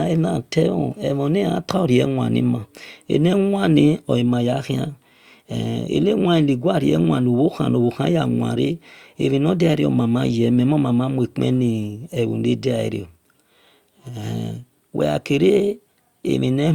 ena temhon emhon nian ta hia seye rio wan nima enewani o e ma ya khian el enewae ne gua rie wan nobhokhan no bho khan ya wanre emhi nodia rio mama ye-mel momama mue kpen ne-bho ne diario wel gha kere emhi